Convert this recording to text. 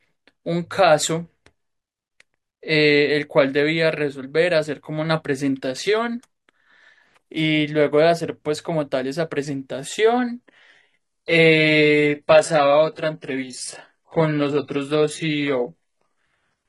un caso, eh, el cual debía resolver, hacer como una presentación y luego de hacer pues como tal esa presentación. eh, pasaba a otra entrevista con los otros dos CEO.